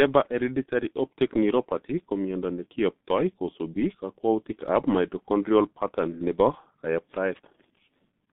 Leber hereditary optic neuropathy ko miondo nekiyoptoi kosubi kakwauitikab mitochondrial pattern nebo kayaptaet.